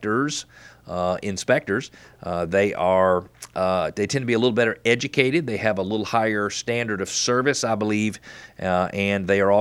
Uh, inspectors. Uh, they are uh, they tend to be a little better educated. They have a little higher standard of service, I believe, uh, and they are all